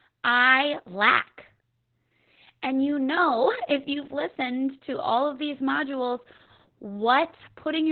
I lack. And you know, if you've listened to all of these modules, what putting